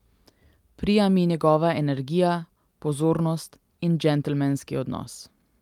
Prija mi njegova energija, pozornost in džentelmenski odnos ...